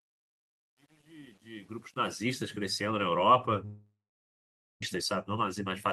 Eu tenho visto vídeos de, de grupos nazistas crescendo na Europa, fascistas, sabe? Não nazis, mas